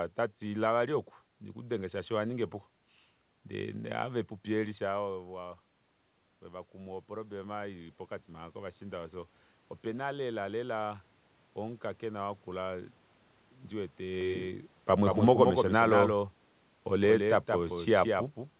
otati ila vali oku ndiku denge shaashi owaninga epuko ndee ava vepupi eeli shaa wevakumu o problema ili pokati kovashiinda hano opena lela lela omukakena wakula ndiwete pamwe exumo komesho nalo olaetapo shihapu kakele